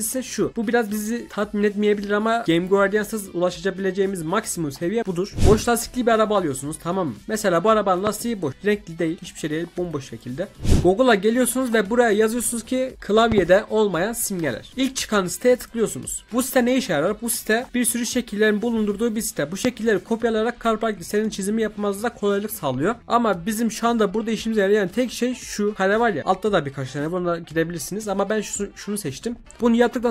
ise şu. Bu biraz bizi tatmin etmeyebilir ama Game Guardians'ız ulaşabileceğimiz maksimum seviye budur. Boş Boş lastikli bir araba alıyorsunuz tamam mı? Mesela bu arabanın lastiği boş. Renkli değil. Hiçbir şey değil. Bomboş şekilde. Google'a geliyorsunuz ve buraya yazıyorsunuz ki klavyede olmayan simgeler. İlk çıkan siteye tıklıyorsunuz. Bu site ne işe yarar? Bu site bir sürü şekillerin bulundurduğu bir site. Bu şekilleri kopyalayarak karpark listenin çizimi yapmanızda kolaylık sağlıyor. Ama bizim şu anda burada işimize yarayan tek şey şu kare hani var ya. Altta da birkaç tane buna gidebilirsiniz. Ama ben şunu, şunu seçtim. Bunu yaptıktan